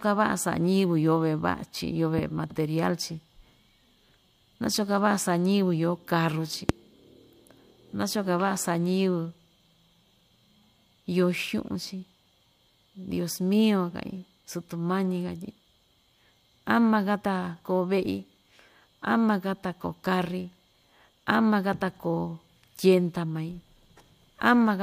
ka vaꞌa saꞌa ñayɨvɨ iyo veꞌe vaꞌa‑chi, iyo veꞌe material‑chi naa choo ka‑vaꞌa saꞌa ñayɨvɨ iyo karuchi, naa choo ka‑vaꞌa saꞌa ñiyɨvɨ iyo xuꞌun‑chi, dios mio kaꞌin sutumañi katyi ama‑ka ta koo veꞌi ama‑ka ta koo kari, ama‑ka ta koo tyenda mai, ama‑ka